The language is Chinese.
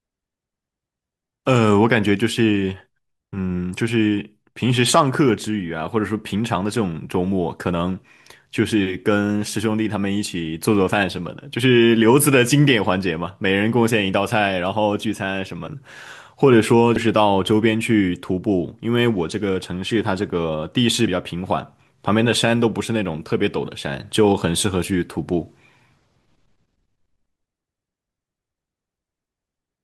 呃，我感觉就是，嗯，就是平时上课之余啊，或者说平常的这种周末，可能就是跟师兄弟他们一起做做饭什么的，就是留子的经典环节嘛，每人贡献一道菜，然后聚餐什么或者说是到周边去徒步，因为我这个城市它这个地势较平缓，旁边的山都不是那种特别陡的山，就很适合去徒步。